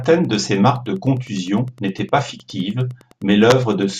de ses marques de contusion n'étaient pas fictives mais l'œuvre de